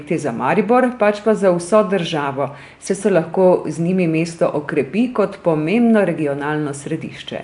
za Maribor, pač pa za vso državo, saj se lahko z njimi mesto okrepi kot pomembno regionalno središče.